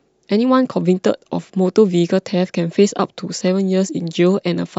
anyone convicted of motor vehicle theft can face up to seven years in jail and a